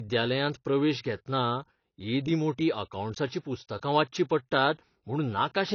म्हाविद्यालयांत प्रवेश घेतना एदीं मोटीं अकौंटन्सीचीं पुस्तकां वाचचीं पडटात म्हूण नाकाशें